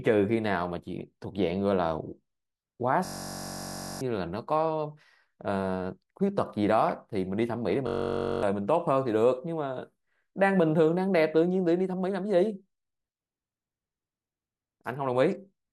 trừ khi nào mà chị thuộc dạng gọi là quá như là nó có ờ, khuyết tật gì đó thì mình đi thẩm mỹ để mình đời mình tốt hơn thì được nhưng mà đang bình thường đang đẹp tự nhiên tự đi thẩm mỹ làm cái gì anh không đồng ý